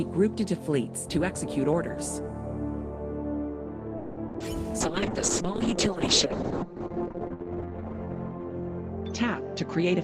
grouped into fleets to execute orders. Select a small utility ship. Tap to create